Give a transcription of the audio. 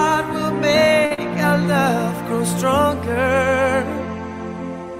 will make grow stronger.